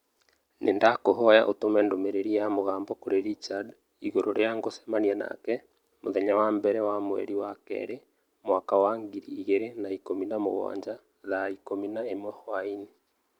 Nĩndakũhoya ũtũme ndũmĩrĩri ya mũgambo kũrĩ Richard igũrũ rĩa ngũcemania nake mũthenya wa mbere wa mweri wa kerĩ mwaka wa ngiri igĩrĩ na ikũmi na mũgwanja thaa ikũmi na ĩmwe hwaĩinĩ